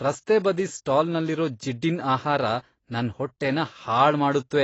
ರಸ್ತೆಬದಿ ಸ್ಟಾಲ್ನಲ್ಲಿರೋ ಜಿಡ್ಡಿನ್ ಆಹಾರ ನನ್ ಹೊಟ್ಟೆನ ಹಾಳ್ ಮಾಡುತ್ವೆ.